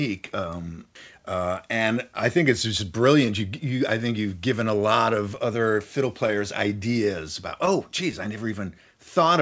um, uh, and I think it's just brilliant. You, you, I think you've given a lot of other fiddle players ideas about. Oh, geez, I never even thought